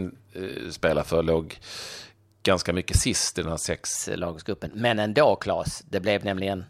Lind eh, spelar för låg ganska mycket sist i den här sexlagsgruppen. Men ändå, Claes, det blev nämligen...